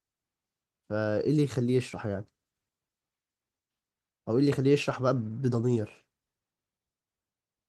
فايه اللي يخليه يشرح يعني او ايه اللي يخليه يشرح بقى بضمير